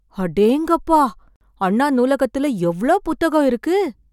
அடேங்கப்பா, அண்ணா நூலகத்துல எவ்ளோ புத்தகம் இருக்கு.